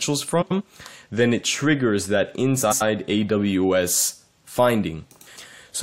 from, then it triggers that inside AWS finding. So